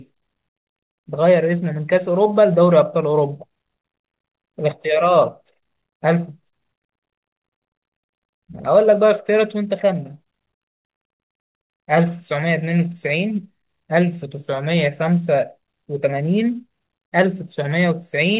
اتغير اسمه من كأس أوروبا لدوري أبطال أوروبا الاختيارات ألف أقول لك بقى اختيارات وأنت خمن 1992 1985 1990